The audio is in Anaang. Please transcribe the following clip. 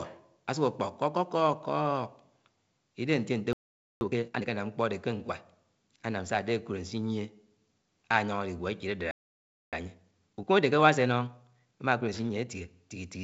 ásúkpọk kóikikọọkọọ idéhé ñté áwó àñèhé añam m̃kpõ ádé ké ñkwa, ánàm sãàdé ákúd àsinyéné ányõng áligúo échid àdáf anye. Úkém ádé ké èwá ásénám, ámàkúd ánsinyéné ánye áfie